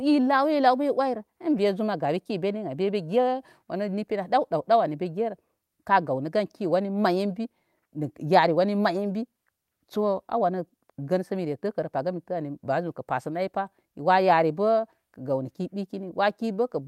i law bə i oyrə be zum an ga be ki beni ən ay be be ge wanə nipinə ɗáw ɗáw ɗáw anikə mi gerə ka gaw nə gan ki wani may ən ay ənbi nə yari wani may ənbi so a wanə gənə sə mire təkərə, paga mi tə ani ba zum kə pasə nay pa wa yari bə ki gaw nə ki ɓikini waki bə kə